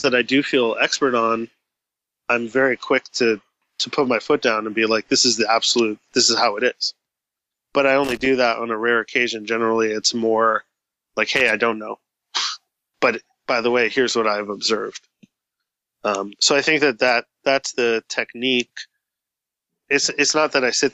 that I do feel expert on, I'm very quick to to put my foot down and be like, this is the absolute, this is how it is. But I only do that on a rare occasion. Generally, it's more like, hey, I don't know, but by the way, here's what I've observed. Um, so I think that, that that's the technique. It's it's not that I sit